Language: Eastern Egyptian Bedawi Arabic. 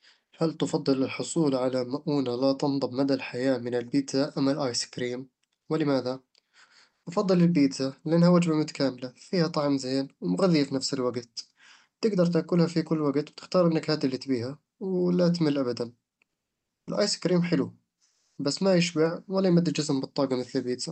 هل تفضل الحصول على مؤونة لا تنضب مدى الحياة من البيتزا أم الآيس كريم؟ ولماذا؟ بفضّل البيتزا، لأنها وجبة متكاملة فيها طعم زين ومغذية في نفس الوقت تقدر تأكلها في كل وقت وتختار النكهات اللي تبيها، ولا تُمل أبدًا الآيس كريم حلو، بس ما يشبع ولا يمدّ الجسم بالطاقة مثل البيتزا